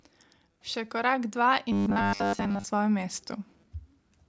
Še korak dva in znašla se je na svojem mestu.